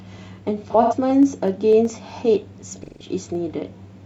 enforcement against hate speech is needed